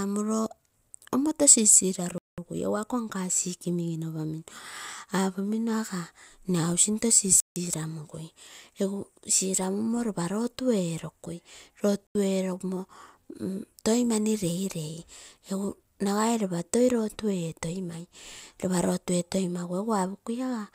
arulo omoto sisiralugui, egu ako nka sick miginoromino. Apomino aga sinto sisiranke gui egu siramumo ropa lotu erokaio toi mani leilei, nagai ropa toi lotu etoimai, papa lotu etoimagu egu toi apogim aga